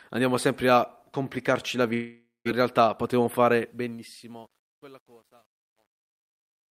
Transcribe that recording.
Andiamo sempre a complicarci la in realtà potremmo fare benissimo quella cosa oggi. Bene,